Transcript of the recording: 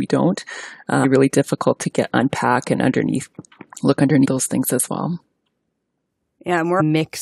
we don't, um, be really difficult to get unpack and underneath look underneath those things as well. Yeah, and we're mixed